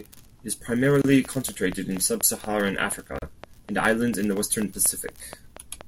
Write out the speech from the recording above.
is primarily concentrated in sub-Saharan Africa and islands in the western Pacific.